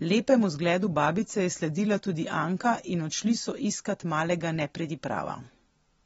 Lepemu zgledu babice je sledila tudi Anka in odšli so iskat malega nepridiprava.